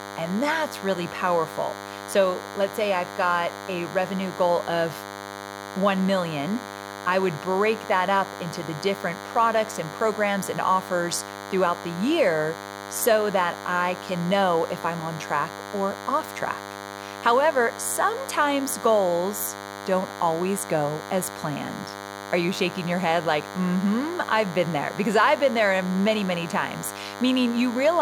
And that's really powerful. So let's say I've got a revenue goal of 1 million. I would break that up into the different products and programs and offers throughout the year so that I can know if I'm on track or off track. However, sometimes goals don't always go as planned. Are you shaking your head like, mm hmm, I've been there? Because I've been there many, many times, meaning you realize